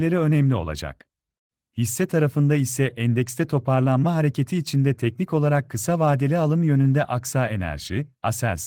önemli olacak. Hisse tarafında ise endekste toparlanma hareketi içinde teknik olarak kısa vadeli alım yönünde Aksa Enerji, Aselsan,